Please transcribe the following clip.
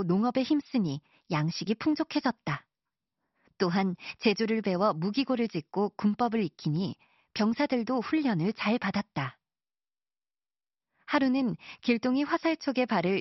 농업에 힘쓰니 양식이 풍족해졌다. 또한 제주를 배워 무기고를 짓고 군법을 익히니 병사들도 훈련을 잘 받았다. 하루는 길동이 화살촉의 발을